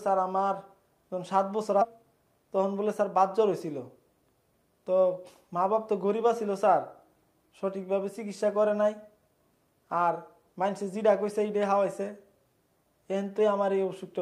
sir আমার যখন সাত বছর তখন বলে স্যার বাদ জ্বর হয়েছিল তো মা বাপ তো গরিব ছিল স্যার সঠিকভাবে চিকিৎসা করে নাই আর মানুষে জিরা কইছে ইডে হাওয়াইছে এনতই আমার এই অসুখটা